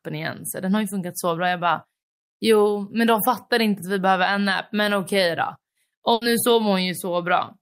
appen igen? Så den har ju funkat så bra. Jag bara, jo men de fattar inte att vi behöver en nap. men okej okay då. Och nu sover hon ju så bra.